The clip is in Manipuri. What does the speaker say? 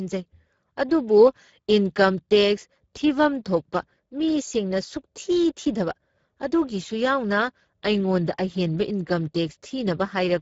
ꯈꯟꯖꯩ, ꯑꯗꯨꯕꯨ ꯏꯟꯀꯝ ꯇꯦꯛꯁ ꯊꯤꯕꯝ ꯊꯣꯛꯄ ꯃꯤꯁꯤꯡꯅ ꯁꯨꯛꯊꯤ ꯊꯤꯗꯕ ꯑꯗꯨꯒꯤꯁꯨ ꯌꯥꯎꯅ ꯑꯩꯉꯣꯟꯗ ꯑꯍꯦꯟꯕ ꯏꯟꯀꯝ ꯇꯦꯛꯁ ꯊꯤꯅꯕ ꯍꯥꯏꯔꯛꯄ